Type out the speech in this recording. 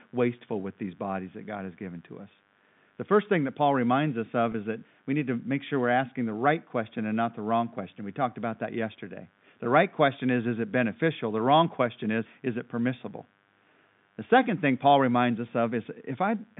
wasteful with these bodies that God has given to us. The first thing that Paul reminds us of is that we need to make sure we're asking the right question and not the wrong question. We talked about that yesterday. The right question is, is it beneficial? The wrong question is, is it permissible? The second thing Paul reminds us of is if I